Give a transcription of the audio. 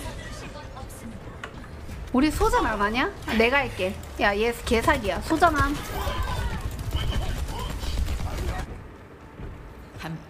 우리 소전 얼마냐? 내가 할게 야 얘 개사기야 소전함 함께